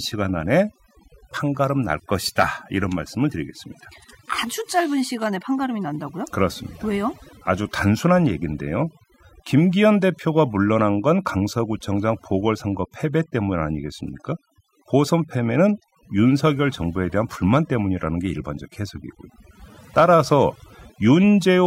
시간 안에 판가름 날 것이다. 이런 말씀을 드리겠습니다. 아주 짧은 시간에 판가름이 난다고요? 그렇습니다. 왜요? 아주 단순한 얘기인데요. 김기현 대표가 물러난 건 강서구청장 보궐선거 패배 때문 아니겠습니까? 보선 패배는 윤석열 정부에 대한 불만 때문이라는 게 일반적 해석이고요. 따라서 윤재옥